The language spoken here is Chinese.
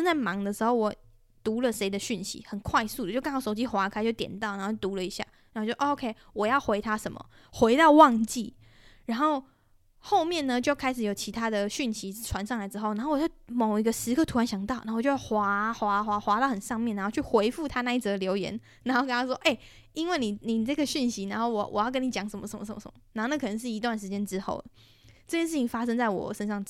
在忙的时候，我。读了谁的讯息，很快速的就刚好手机划开就点到，然后读了一下，然后就 OK，我要回他什么？回到忘记，然后后面呢就开始有其他的讯息传上来之后，然后我在某一个时刻突然想到，然后我就划划划划到很上面，然后去回复他那一则留言，然后跟他说：“哎，因为你你这个讯息，然后我我要跟你讲什么什么什么什么。”然后那可能是一段时间之后，这件事情发生在我身上